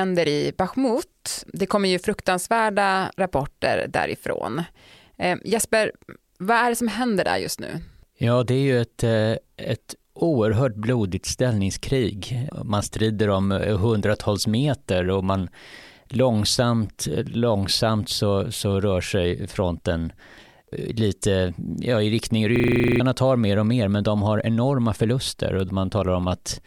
händer i Bachmut. Det kommer ju fruktansvärda rapporter därifrån. Eh, Jesper, vad är det som händer där just nu? Ja, det är ju ett, eh, ett oerhört blodigt ställningskrig. Man strider om eh, hundratals meter och man långsamt, långsamt så, så rör sig fronten eh, lite ja, i riktning, rys, ryssarna tar mer och mer men de har enorma förluster och man talar om att